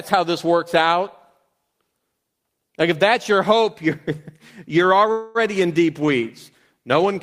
how this works out. Like if that's your hope, you're you're already in deep weeds. No one